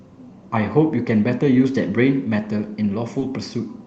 I hope you can better use that brain matter in lawful pursuit